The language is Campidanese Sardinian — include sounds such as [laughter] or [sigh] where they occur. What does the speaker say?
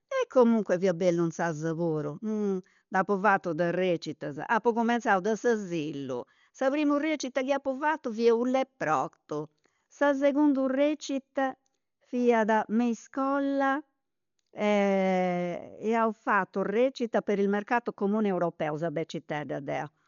E comunque fiat bellu insaras puru, nd'apu fatu de recitas, apu cumentzau de s'asilu, sa primu recita chi apu fatu fia unu leprottu, sa segundu recita fiat me in iscola [hesitation] iaus fatu una recita per il mercato comune europeo, seu becitedda deu,